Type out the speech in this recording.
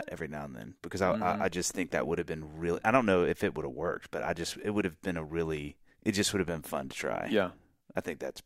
every now and then because I, mm-hmm. I, I, mm-hmm. just think that would have been really. I don't know if it would have worked, but I just it would have been a really. It just would have been fun to try. Yeah, I think that's